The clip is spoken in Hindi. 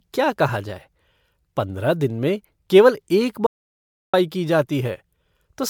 क्या कहा जाए, पंद्रह दिन में केवल एक बार सफाई की जाती है तो